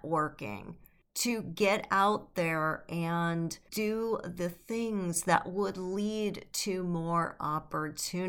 networking, to get out there and do the things that would lead to more opportunities.